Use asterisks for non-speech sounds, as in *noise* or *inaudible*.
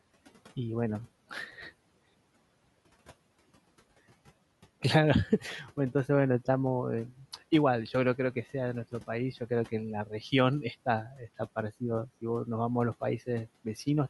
Y bueno, Claro, *laughs* Bueno, entonces bueno, estamos eh, igual, yo creo, creo que sea de nuestro país, yo creo que en la región está, está parecido, si vos- nos vamos a los países vecinos